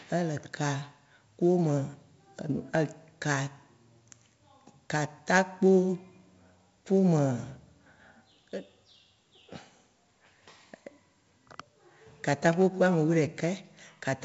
katakpo ku ame wuiɖekɛ, katakpo